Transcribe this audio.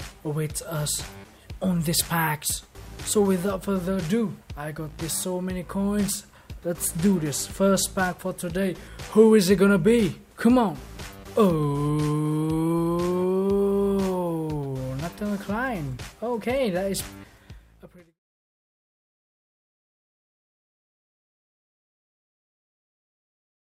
awaits us on these packs. So without further ado, I got this so many coins. Let's do this. First pack for today. Who is it gonna be? Come on. Oh gonna climb. Okay, that is a pretty good start. Uh, 86 pace, 78 dribbling and